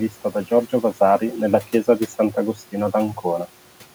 vista da Giorgio Vasari nella chiesa di Sant'Agostino ad Ancona.